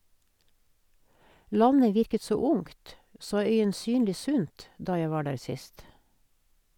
Landet virket så ungt, så øyensynlig sunt , da jeg var der sist.